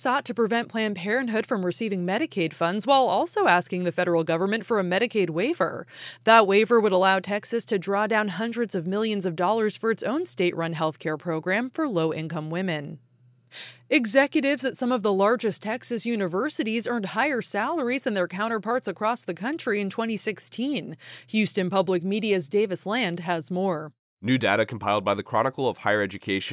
sought to prevent Planned Parenthood from receiving Medicaid funds while also asking the federal government for a Medicaid waiver. That waiver would allow Texas to draw down hundreds of millions of dollars for its own state run healthcare program for low income women. Executives at some of the largest Texas universities earned higher salaries than their counterparts across the country in 2016. Houston Public Media's Davis Land has more. New data compiled by the Chronicle of Higher Education